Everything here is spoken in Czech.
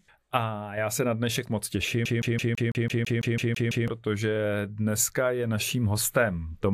A já se na dnešek moc těším, protože dneska je naším hostem